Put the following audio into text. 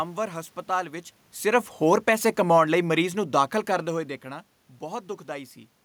ਨਾਮਵਰ ਹਸਪਤਾਲ ਵਿਚ ਸਿਰਫ਼ ਹੋਰ ਪੈਸੇ ਕਮਾਉਣ ਲਈ ਮਰੀਜ਼ ਨੂੰ ਦਾਖ਼ਲ ਕਰਦੇ ਹੋਏ ਦੇਖਣਾ ਬਹੁਤ ਦੁਖਦਾਈ ਸੀ।